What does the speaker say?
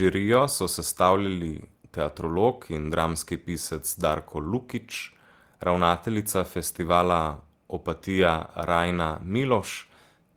Žirijo so sestavljali teatrolog in dramski pisec Darko Lukić, ravnateljica Festivala Opatija Rajna Miloš